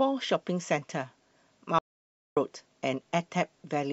Shopping Centre Road and Attap Valley